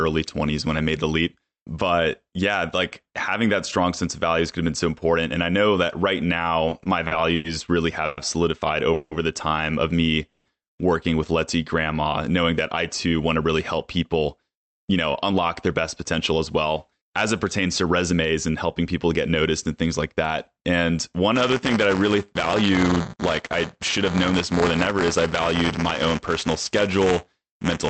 early 20s when I made the leap but yeah, like having that strong sense of values could have been so important. And I know that right now, my values really have solidified over the time of me working with Let's Eat Grandma, knowing that I too want to really help people, you know, unlock their best potential as well as it pertains to resumes and helping people get noticed and things like that. And one other thing that I really valued, like I should have known this more than ever, is I valued my own personal schedule, mental health,